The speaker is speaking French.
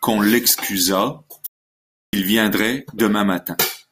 qu’on l’excusât, qu’il viendrait demain matin.